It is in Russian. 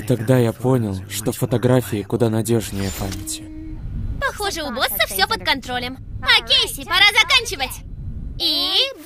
тогда я понял, что фотографии куда надежнее памяти. Похоже, у босса все под контролем. А Кейси, пора заканчивать. И